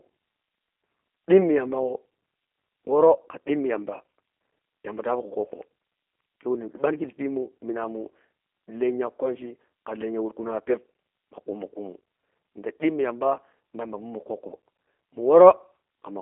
dhimmi yamba go woro khandhimmin yamba yamba ta abghho kwokwo khe wa na bangi ti yinhi minamun lennyakwanchi kha lennya wur kunwa peep ma khummun khomu nidketa dhimmi yambama yambamumun kwokwo mu woro khamma